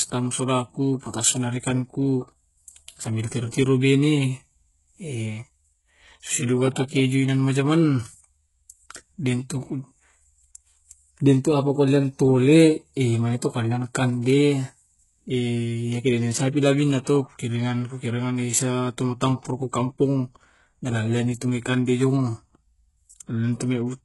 silo kande